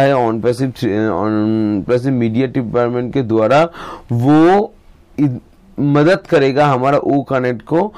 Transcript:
है on passive on passive media department के द्वारा वो मदद करेगा हमारा ओ कनेक्ट को